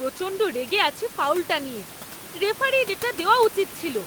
প্রচণ্ড রেগে আছি ফাউলটা নিয়ে! রেফারির এটা দেওয়া উচিৎ ছিল।